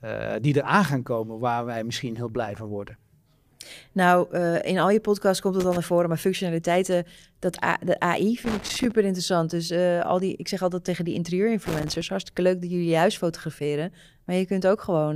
eh, die eraan gaan komen, waar wij misschien heel blij van worden? Nou, eh, in al je podcasts komt het dan naar voren, maar functionaliteiten, dat de AI vind ik super interessant. Dus eh, al die, ik zeg altijd tegen die interieurinfluencers, hartstikke leuk dat jullie huis fotograferen. Maar je kunt ook gewoon